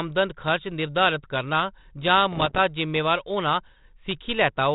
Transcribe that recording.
आमदन-खर्च निर्धारत करना जां मता ज़िम्मेवार होना सिक्खी लैता